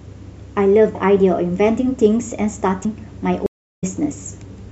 I love the idea of inventing things and starting my own business